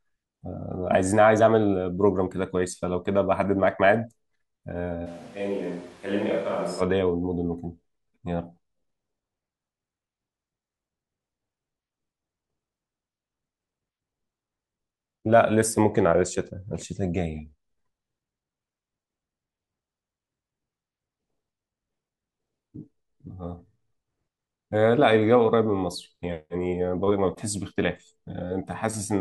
آه، عايزين عايز اعمل بروجرام كده كويس فلو كده بحدد معاك ميعاد آه، تاني يعني كلمني اكتر عن السعودية والمدن ممكن يلا لا لسه ممكن على الشتاء على الشتاء الجاي يعني آه. آه، لا الجو قريب من مصر يعني آه، برضه ما بتحسش باختلاف آه، انت حاسس